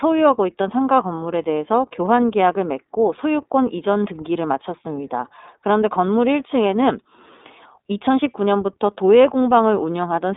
소유하고 있던 상가 건물에 대해서 교환 계약을 맺고 소유권 이전 등기를 마쳤습니다. 그런데 건물 1층에는 2019년부터 도예 공방을 운영하던